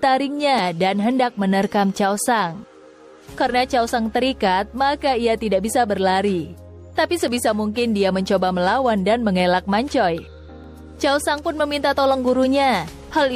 taringnya dan hendak menerkam Chow Sang. Karena Chow Sang terikat, maka ia tidak bisa berlari. Tapi sebisa mungkin dia mencoba melawan dan mengelak Mancoy. Chow Sang pun meminta tolong gurunya Hal